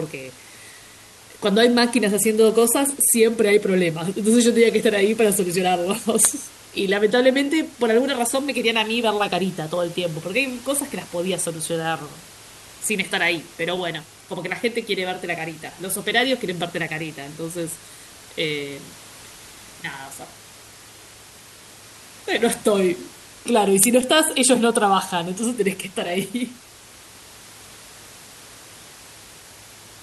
porque cuando hay máquinas haciendo cosas, siempre hay problemas. Entonces yo tenía que estar ahí para solucionarlos. Y lamentablemente, por alguna razón, me querían a mí ver la carita todo el tiempo, porque hay cosas que las podía solucionar sin estar ahí. Pero bueno, como que la gente quiere verte la carita. Los operarios quieren verte la carita. Entonces, eh, nada, o sea, eh, no estoy. Claro, y si no estás, ellos no trabajan, entonces tenés que estar ahí.